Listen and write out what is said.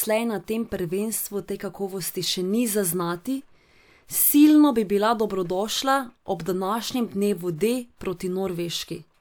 doslej na tem prvenstvu te kakovosti še ni zaznati, silno bi bila dobrodošla ob današnjem dnevu D proti Norveški.